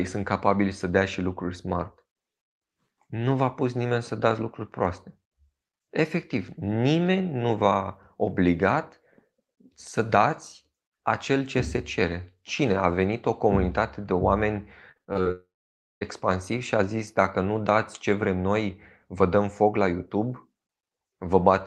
sunt capabili să dea și lucruri smart nu v-a pus nimeni să dați lucruri proaste. Efectiv, nimeni nu v-a obligat să dați acel ce se cere. Cine a venit o comunitate de oameni uh, expansivi și a zis dacă nu dați ce vrem noi, vă dăm foc la YouTube, vă batem